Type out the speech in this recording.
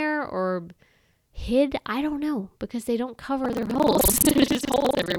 there or hid. I don't know because they don't cover their holes. There's just holes everywhere.